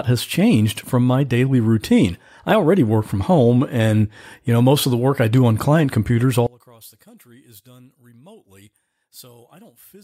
has changed from my daily routine. I already work from home and, you know, most of the work I do on client computers all across the country is done remotely, so I don't